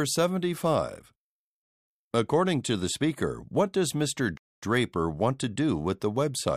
75. According to the speaker, what does Mr. Draper want to do with the website?